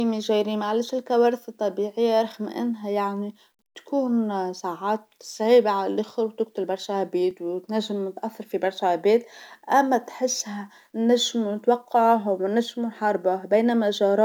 من الجريمه علاش الكوارث الطبيعيه رغم أنها يعني تكون ساعات صعيبه عاللخر وتكتل برشا عباد وتنجم تأثر في برشا عباد أما تحسها نجمو نتوقعوها ونجمو نحاربوها بينما الجرائم